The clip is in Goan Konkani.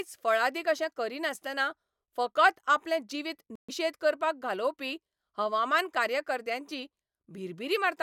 फळादीक अशें करिनासतना फकत आपलें जिवीत निशेध करपांत घालोवपी हवामान कार्यकर्त्यांची भिरभिरी मारता